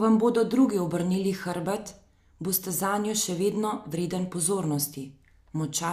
vam bodo drugi obrnili hrbet, boste zanjo še vedno vreden pozornosti, močan